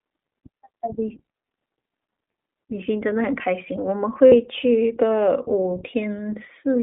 李欣真的很开心，我们会去一个五天四